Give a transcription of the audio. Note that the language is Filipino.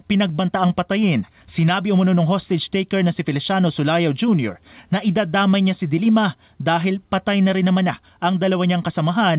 pinagbantaang patayin. Sinabi umano ng hostage taker na si Feliciano Sulayo Jr. na idadamay niya si Dilima dahil patay na rin naman na ang dalawa niyang kasamahan